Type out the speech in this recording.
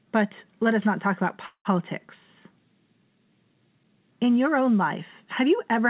But let us not talk about politics. In your own life, have you ever